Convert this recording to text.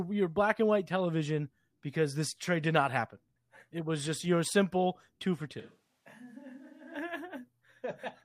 your, your black and white television because this trade did not happen. It was just your simple two for two.